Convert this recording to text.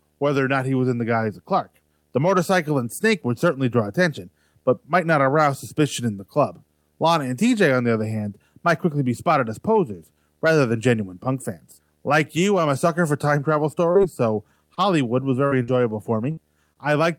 whether or not he was in the guise of Clark. The motorcycle and snake would certainly draw attention, but might not arouse suspicion in the club. Lana and TJ, on the other hand, might quickly be spotted as posers rather than genuine punk fans. Like you, I'm a sucker for time travel stories, so Hollywood was very enjoyable for me. I liked